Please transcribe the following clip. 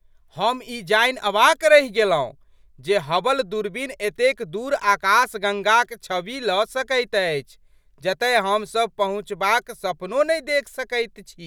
हम ई जानि अवाक रहि गेलहुँ जे हबल दूरबीन एतेक दूर आकाशगंगाक छवि लऽ सकैत अछि जतय हमसभ पहुँचबाक सपनो नहि देखि सकैत छी!